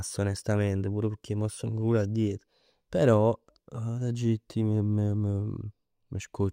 onestament, pur pecchè mo stong pur 'a dieta. Però t'aggio ditt. M- m- m' scocc